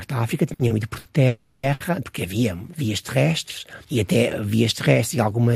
da África, tinham ido por terra, porque havia via vias terrestres e até vias terrestres e algumas